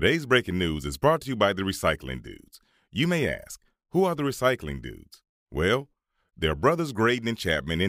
Today's breaking news is brought to you by the Recycling Dudes. You may ask, who are the Recycling Dudes? Well, they're brothers Graydon and Chapman and